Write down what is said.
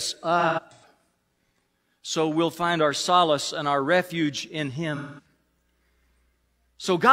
us up so we'll find our solace and our refuge in Him. So God